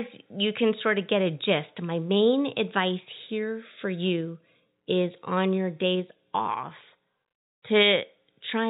as you can sort of get a gist, my main advice here for you is on your days off to try